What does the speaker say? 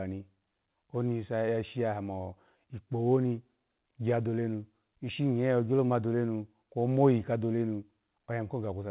ni oni sayi yashiyaha mo ikpowu oni gya adole nu ishi nye ogyole ma adole nu kwo omoyi ka adole nu kwo omoyi kja adole nu oya yimu koga kusa